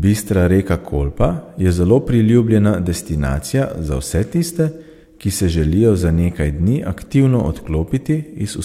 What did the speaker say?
Bistra reka Kolpa je zelo priljubljena destinacija za vse tiste, ki se želijo za nekaj dni aktivno odklopiti iz